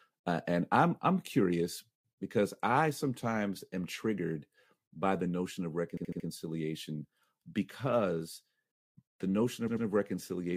Uh, and I'm I'm curious because I sometimes am triggered by the notion of reconciliation because the notion of reconciliation